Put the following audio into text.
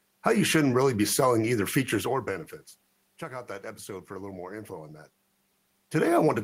how you shouldn't really be selling either features or benefits. Check out that episode for a little more info on that. Today, I want to